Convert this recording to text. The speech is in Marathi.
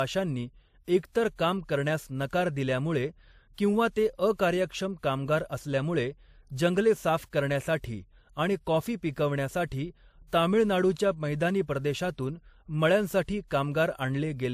रहिवाशांनी एकतर काम करण्यास नकार दिल्यामुळे किंवा ते अकार्यक्षम कामगार असल्यामुळे, जंगले साफ करण्यासाठी आणि कॉफी पिकवण्यासाठी तामिळनाडूच्या मैदानी प्रदेशातून मळ्यांसाठी कामगार आणले गेले